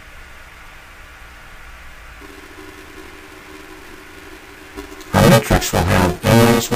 Our matrix will have n minus